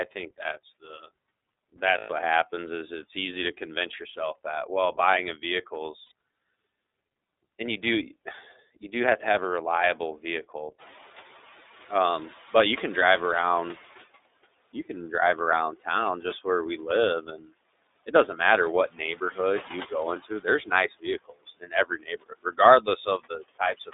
think that's the that's what happens. Is it's easy to convince yourself that well, buying a vehicle's and you do you do have to have a reliable vehicle. Um, but you can drive around you can drive around town just where we live and it doesn't matter what neighborhood you go into there's nice vehicles in every neighborhood regardless of the types of